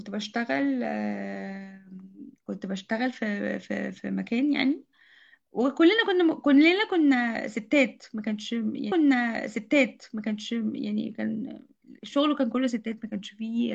كنت بشتغل آه، كنت بشتغل في في في مكان يعني وكلنا كنا م- كلنا كنا ستات ما كانش يعني كان الشغل كان كله ستات ما كانش فيه